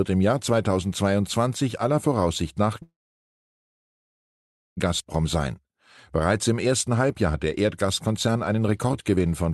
wird im Jahr 2022 aller Voraussicht nach Gazprom sein. Bereits im ersten Halbjahr hat der Erdgaskonzern einen Rekordgewinn von